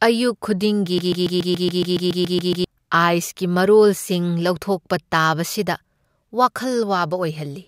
ꯑꯌꯨꯛ ꯈꯨꯗꯤꯡꯒꯤ ꯑꯥꯏꯁꯀꯤ ꯃꯔꯣꯜꯁꯤꯡ ꯂꯧꯊꯣꯛꯄ ꯇꯥꯕꯁꯤꯗ ꯋꯥꯈꯜ ꯋꯥꯕ ꯑꯣꯏꯍꯜꯂꯤ꯫